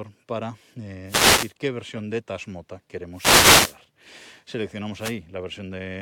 para eh, decir qué versión de Tasmota queremos instalar. Seleccionamos ahí la versión de